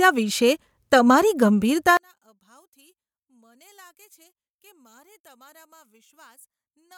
વિશે તમારી ગંભીરતાના અભાવથી મને લાગે છે કે મારે તમારામાં વિશ્વાસ ન